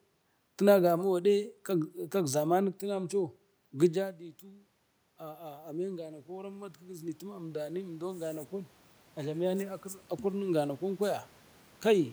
tina gaman gade kak zamamut kuwon tinanncho gija ditu amen ngarakon gazinitu umduna amen ngamakwa ajlami yane akurnun nganakon kai